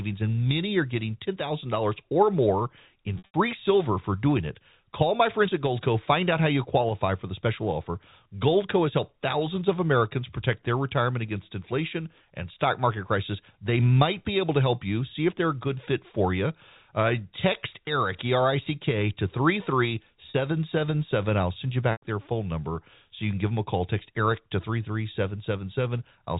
savings, and many are getting $10,000 or more in free silver for doing it. Call my friends at Goldco, find out how you qualify for the special offer. Goldco has helped thousands of Americans protect their retirement against inflation and stock market crisis. They might be able to help you. See if they're a good fit for you. Uh, text Erick, E R I C K, to 33777. I'll send you back their phone number so you can give them a call. Text Erick to 33777. I'll